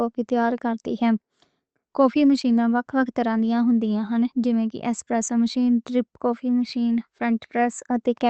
کوفی تیار کردی ہے۔ کوفی مشین وکھ وکھ طرحاں دیاں ہوندیاں ہن۔ جیویں کہ ایسپریسو مشین، ڈرِپ کوفی مشین، فرنچ پریس اتے